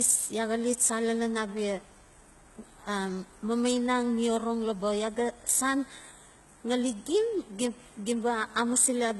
ya xale cha lan abia